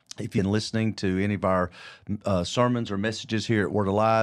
If been listening to any of our uh, sermons or messages here at Word Alive,